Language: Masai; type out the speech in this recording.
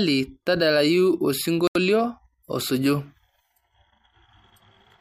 tadalayu osingolio osuju